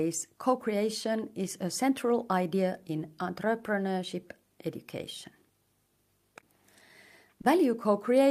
co creation is a central idea in entrepreneurship education. Value co creation